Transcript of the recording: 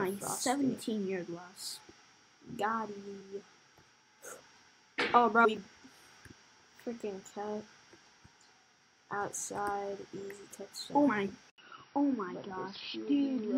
my 17 year loss. Gotti. Oh, bro, we freaking cut outside easy touchdown. Oh my, oh my but gosh, dude, you